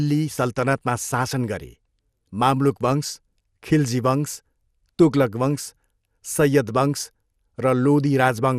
दिल्ली सल्तनतमा शासन गरे, मामलुक वंश, खिलजी वंश, तुगलक वंश, सय्यद वंश र लोदी राजवंश।